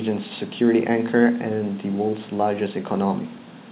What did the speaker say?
region's security anchor and the world's largest economy